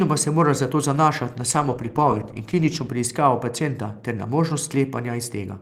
se moraš zato zanašat na samo pripoved in klinično preiskavo pacienta ter na možnost sklepanja iz tega.